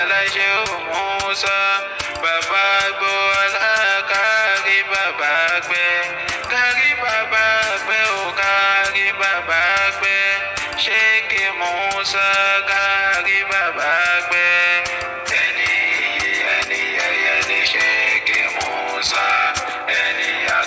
sheki Musa. Baba musa kárí bàbá gbẹ. ẹni iyì ẹni ẹyẹ ní ṣèkì musa ẹni